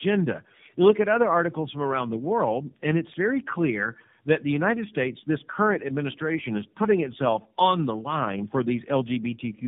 agenda. You look at other articles from around the world, and it's very clear that the United States, this current administration, is putting itself on the line for these LGBTQ